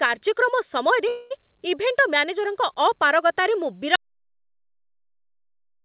କାର୍ଯ୍ୟକ୍ରମ ସମୟରେ, ଇଭେଣ୍ଟ ମ୍ୟାନେଜରଙ୍କ ଅପାରଗତାରେ ମୁଁ ବିରକ୍ତ